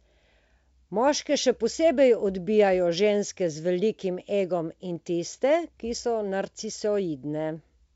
Moške še posebej odbijajo ženske z velikim egom in tiste, ki so narcisoidne.